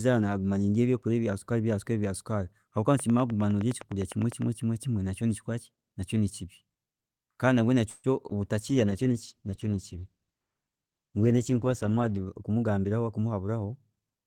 eriizooba naguma nindya ebyokurya bya sukaari habwokuba nitukimanya ngu kuguma norya ekyokurya kimwe, kimwe, kimwe nakyo nikikora ki, nakyo nikibi, kandi nabwe kuguma otarikukirya nakyo nikibi, mbwenu eki nkubaasa kumuadi kumugambiraho kumuhaburaho